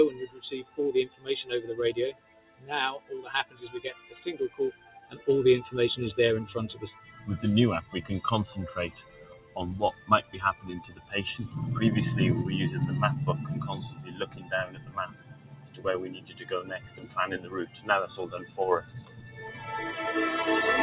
and we'd receive all the information over the radio. Now all that happens is we get a single call and all the information is there in front of us. With the new app we can concentrate on what might be happening to the patient. Previously we were using the map book and constantly looking down at the map as to where we needed to go next and planning the route. Now that's all done for us.